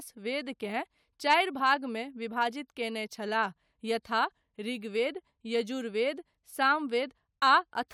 वेदकेँ चार भागमे विभाजित कयने छलाह यथा ऋग्वेद, यजुर्वेद, सामवेद आ